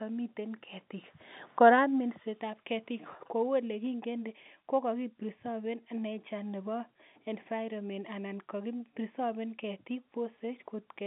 olemotomiten ketik kora minset ab ketik kou elekingende ko kokiprerserven nature nebo environment anan kokiprerserven ketiik wose ot